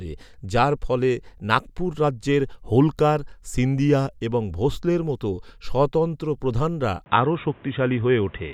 করে, যার ফলে নাগপুর রাজ্যের হোলকার, সিন্ধিয়া এবং ভোঁসলের মতো স্বতন্ত্র প্রধানরা আরও শক্তিশালী হয়ে ওঠে।